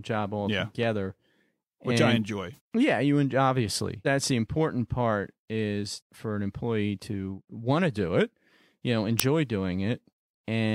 job altogether. Yeah which and, I enjoy. Yeah, you obviously that's the important part is for an employee to want to do it, you know, enjoy doing it, and